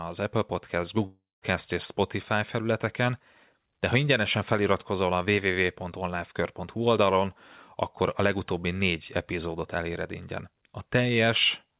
az Apple Podcast, Google Podcast és Spotify felületeken, de ha ingyenesen feliratkozol a www.onlifekör.hu oldalon, akkor a legutóbbi négy epizódot eléred ingyen. A teljes,